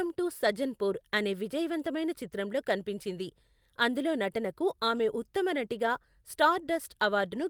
to Sajjanpur అనే విజయవంతమైన చిత్రంలో కనిపించింది, అందులో నటనకు ఆమె ఉత్తమ నటిగా స్టార్ డస్ట్ అవార్డును